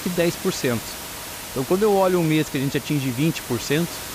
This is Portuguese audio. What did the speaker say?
que 10%. Então, quando eu olho um mês que a gente atinge 20%,